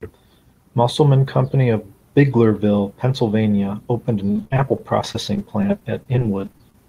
Musselman Company of Biglerville, Pennsylvania, opened an apple processing plant at Inwood.